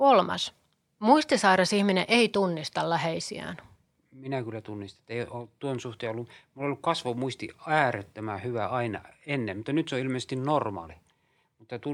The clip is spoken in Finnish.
Kolmas. Muistisairas ihminen ei tunnista läheisiään. Minä kyllä tunnistan. Ei ole tuon suhteen ollut. Mulla on ollut kasvomuisti äärettömän hyvä aina ennen, mutta nyt se on ilmeisesti normaali. Mutta